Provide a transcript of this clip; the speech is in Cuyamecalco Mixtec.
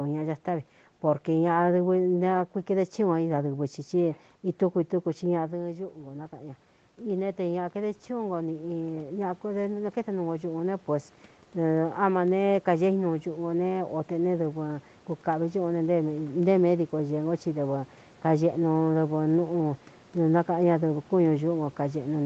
ñaꞌa chatá vi porqē ñaꞌdɨvɨ ntekuikede chí uun idadɨvɨ ci cí itúku vi túku i ñaꞌadɨɨn ñúꞌu nkō nákaꞌan ña iné te ñaꞌa kaede chí un nko niꞌi ñaꞌ kdenakéte nuu no ñuꞌunō né pués á ma nēé kaīe inuu cuꞌungo ne o tē neé dɨvɨ kukaꞌvi ñuꞌu ne ntee médico ñēē ngó ci dɨvɨ kañeꞌnu dɨvɨ núꞌu nu nákaꞌan ñadɨvɨ kúñu ñúꞌu nko kaeꞌnu